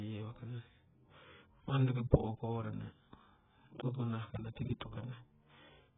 wakana manni roki po'korana toku ko nahkana tiki tukana,